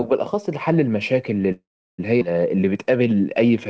بالاخص لحل المشاكل اللي هي اللي بتقابل اي